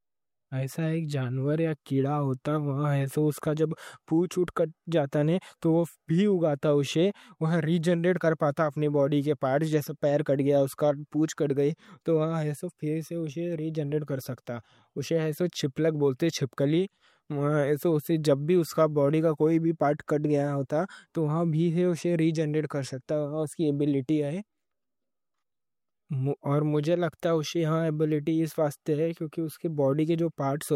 ایسا ایک جانور یا کیڑا ہوتا، اس کا جب پونچھ کٹ جاتا نئیں تو وہ اُگاتا اُسے۔ وہ ری جنریٹ کر پاتا اپنی باڈی کے پارٹس۔ جیسے پیر کٹ گیا، اس کا پونچھ کٹ گئی، تو وہ پھر اُسے ری جنریٹ کر سکتا۔ اسے چھپکلی بولتے۔ چھپکلی، اس کا جب بھی باڈی کا کوئی بھی پارٹ کٹ گیا ہوتا تو وہ بھی اُسے ری جنریٹ کر سکتا، اس کی ایبلیٹی ہے۔ اور مجھے لگتا اس کی ایبلیٹی اس واسطے ہے کہ اس کے باڈی کے جو پارٹس